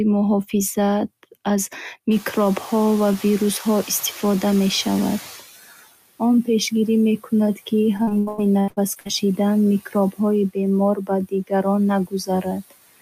муҳофизат аз микробҳо ва вирусҳо истифода мешавад. Он пешгирӣ мекунад ки нафас кашидан микробхои бемор ба дигарон нагузарад.